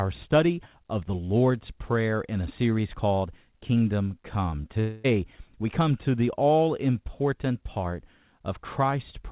study of the Lord's Prayer in a series called Kingdom Come. Today we come to the all important part of Christ's